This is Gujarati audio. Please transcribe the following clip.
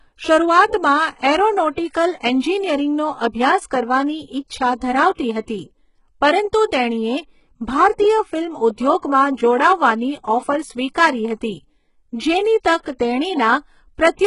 શરૂઆતમાં એરોનોટિકલ એન્જિનિયરિંગનો અભ્યાસ કરવાની ઈચ્છા ધરાવતી હતી, પરંતુ તેણીએ ભારતીય ફિલ્મ ઉદ્યોગમાં જોડાવાની ઓફર સ્વીકારી હતી, જેની તક તેણીના